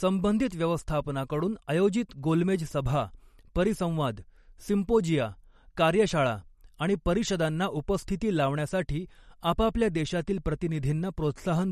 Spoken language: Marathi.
संबधित व्यवस्थापनाकडून आयोजित गोलमेज सभा, परिसंवाद, सिम्पोजिया, कार्यशाळा आणि परिषदांना उपस्थिती लावण्यासाठी आपापल्या देशातील प्रतिऩिधींना प्रोत्साहन